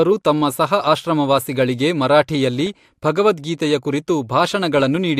ಅವರು ತಮ್ಮ ಸಹ ಆಶ್ರಮವಾಸಿಗಳಿಗೆ ಮರಾಠಿಯಲ್ಲಿ ಭಗವದ್ಗೀತೆಯ ಕುರಿತು ಭಾಷಣಗಳನ್ನು